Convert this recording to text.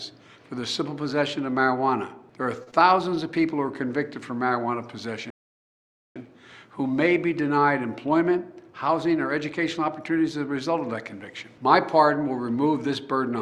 for the simple possession of marijuana. There are thousands of people who are convicted for marijuana possession who may be denied employment, housing, or educational opportunities as a result of that conviction. My pardon will remove this burden